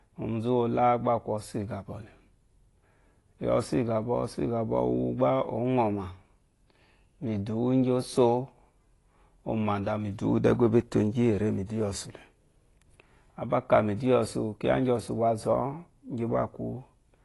Ozu wla gba ako osu igabole ki yu osu igabo, osu igabo uwu gba nyɔ ma mi duwu igyo so omadami duwu de gba eto gi ere mi duyo mu osule abaka mi duyo osu kiya gyo osu mbazo igyi gba aku